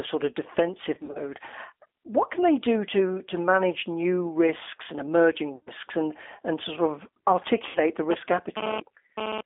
sort of defensive mode. What can they do to, to manage new risks and emerging risks and, and to sort of articulate the risk appetite?